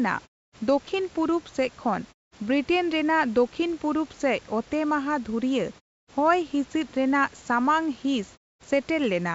ᱨᱮᱱᱟᱜ ᱫᱚᱠᱷᱤᱱᱼᱯᱩᱨᱩᱵ ᱥᱮᱪ ᱠᱷᱚᱱ ᱵᱨᱤᱴᱮᱱ ᱨᱮᱱᱟᱜ ᱫᱚᱠᱷᱤᱱᱼᱯᱩᱨᱩᱵ ᱥᱮᱪ ᱚᱛᱮ ᱢᱟᱦᱟ ᱫᱷᱩᱨᱤᱭᱟᱹ ᱦᱚᱭ ᱦᱤᱥᱤᱫ ᱨᱮᱱᱟᱜ ᱥᱟᱢᱟᱝ ᱦᱤᱸᱥ ᱥᱮᱴᱮᱨ ᱞᱮᱱᱟ